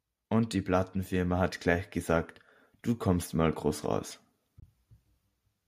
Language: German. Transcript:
Und die Plattenfirma hat gleich gesagt, du kommst mal groß raus.